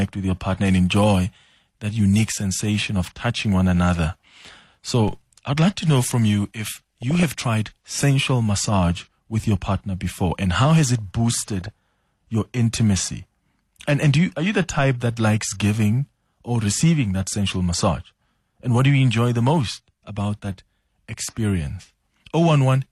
with your partner and enjoy that unique sensation of touching one another. So I'd like to know from you if you have tried sensual massage with your partner before and how has it boosted your intimacy? And, and you, are you the type that likes giving or receiving that sensual massage? And what do you enjoy the most about that experience? 011